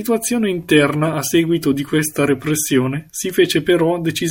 situazione interna, a seguito di questa repressione, si fece però